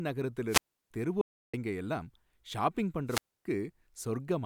நகரத்துல தெருவோர கடைங்க எல்லாம் ஷாப்பிங் பண்றவங்களுக்கு சொர்க்கமாட்டம்